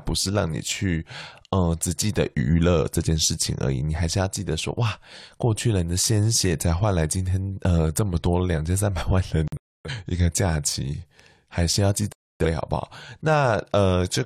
不是让你去，呃，只记得娱乐这件事情而已，你还是要记得说，哇，过去人的鲜血才换来今天，呃，这么多两千三百万人一个假期，还是要记得泪好不好？那呃，就